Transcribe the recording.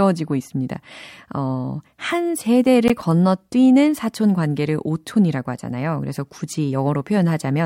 어려워지고 있습니다. 어, 한 세대를 건너뛰는 4촌 관계를 5촌이라고 하잖아요. 그래서 굳이 영어로 표현하자면,